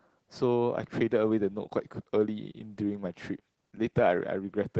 so I created a way to note quite early in during my trip later I I regretted